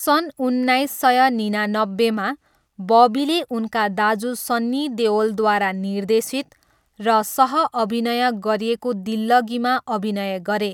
सन् उन्नाइस सय निनानब्बेमा, बबीले उनका दाजु सन्नी देओलद्वारा निर्देशित र सहअभिनय गरिएको दिल्लगीमा अभिनय गरे।